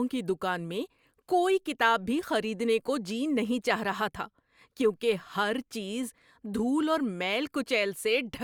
کی دکان میں کوئی کتاب بھی خریدنے کو جی نہیں چاہ رہا تھا کیونکہ ہر چیز دھول اور میل کچیل سے